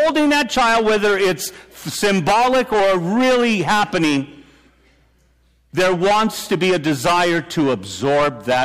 holding that child, whether it's symbolic or really happening, there wants to be a desire to absorb that